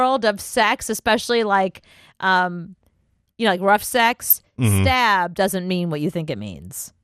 world of sex, especially like, um, you know, like rough sex, mm-hmm. stab doesn't mean what you think it means.